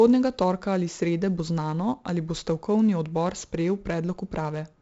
prihodnjega torka ali srede bo znano, ali bo stavkovni odbor sprejel predlog uprave.